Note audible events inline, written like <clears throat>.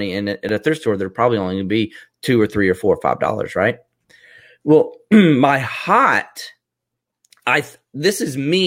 And at a thrift store, they're probably only going to be two or three or four or five dollars, right? Well, <clears throat> my hot, I this is